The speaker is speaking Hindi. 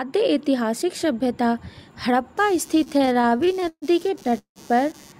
आद्य ऐतिहासिक सभ्यता हड़प्पा स्थित है रावी नदी के तट पर सिंधु सभ्यता